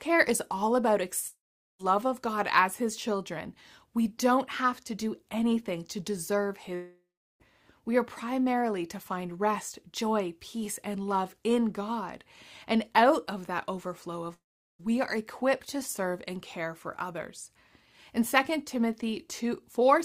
care is all about accepting love of God as His children. We don't have to do anything to deserve His We are primarily to find rest, joy, peace, and love in God. And out of that overflow of we are equipped to serve and care for others. In 2 Timothy 2, 4